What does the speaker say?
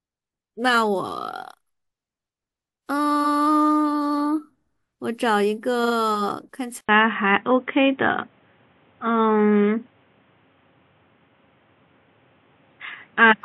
那我，嗯，我找一个看起来还 OK 的，嗯，啊，